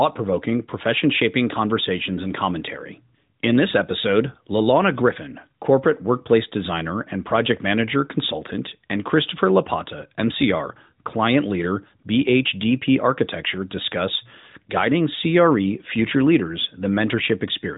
provoking, profession shaping conversations and commentary. In this episode, Lalana Griffin, corporate workplace designer and project manager consultant, and Christopher Lapata, MCR, client leader, BHDP architecture, discuss guiding CRE future leaders, the mentorship